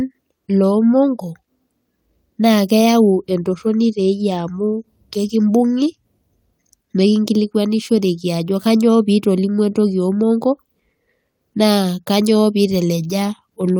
lomongo, na keeu entorroni teeyie amu kekibung'i, nekinkilikwanishorekiajo kanyioo pitolimuo entoki omongo, naa kanyioo piteleja